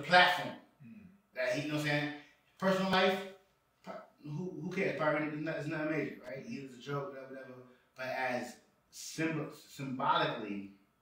platform. Mm. That he you know what I'm saying? Personal life, who who cares? Probably it's not, it's not major, right? He was a joke, whatever, whatever. But as symbol symbolically,